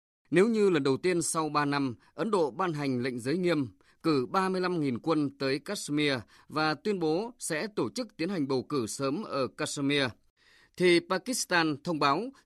Nếu như lần đầu tiên sau 3 năm, Ấn Độ ban hành lệnh giới nghiêm, cử 35.000 quân tới Kashmir và tuyên bố sẽ tổ chức tiến hành bầu cử sớm ở Kashmir, thì Pakistan thông báo